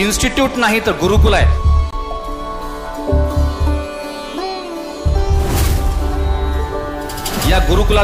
institute नाही तर गुरुकुल आहे या गुरुकुलातून